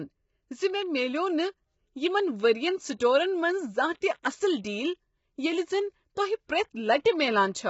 ز مےٚ میلیوٚو نہٕ یمن ؤرۍ ین سٹورن منز زانہہ تہ اصل ڈیل ییٚلہ زن تۄہہ پرٛیتھ لٹہ میلان چھو۔